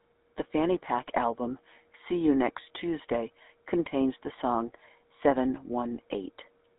The FannyPack album "See You Next Tuesday" contains the song "Seven One Eight".